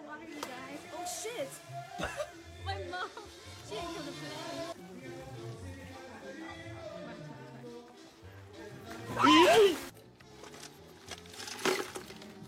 water, you guys. Oh shit! my mom! She didn't kill the fish.